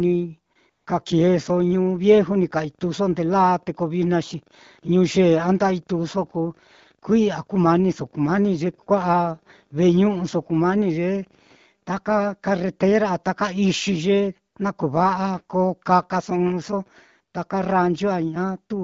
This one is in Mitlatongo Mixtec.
ni ka keeso ñuu vieju ni ka ituuso ndelāā, te ko vijna xi ñuu yee á nda ituuso, ko kui'ya kue'e kumaniso, kumani ye kua'a veñu'uso, kumani ye taka carretera á, taka ixi ye na koo va'a ko kakaso ɨ́ɨ́n ɨ́ɨ́nso, taka ranchu á ñatu